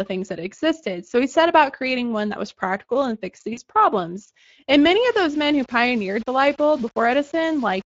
the things that existed. So he set about creating one that was practical and fixed these problems. And many of those men who pioneered the light bulb before Edison, like